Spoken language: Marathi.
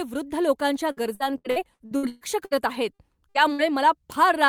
वृद्ध लोकांच्या गरजांकडे दुर्लक्ष करत आहेत त्यामुळे मला फार राग